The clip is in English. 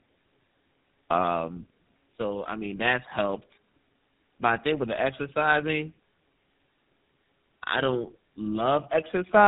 Um, so I mean that's helped. But I think with the exercising, I don't love exercising,